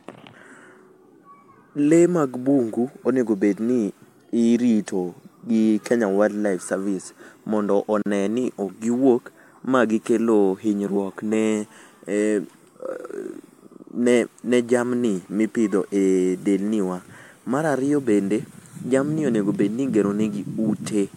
Le mag bungu onego bed ni irito gi kenya wild life service mondo one ni ok giwuok magi kelo hinyruok ne jamni mipidho e delni wa , mara riyo jamni onego bed ni igero ne gi ute